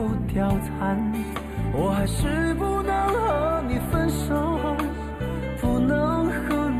部凋残，我还是不能和你分手，不能和